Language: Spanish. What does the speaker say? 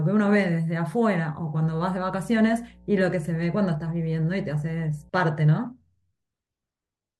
que uno ve desde afuera o cuando vas de vacaciones y lo que se ve cuando estás viviendo y te haces parte, ¿no?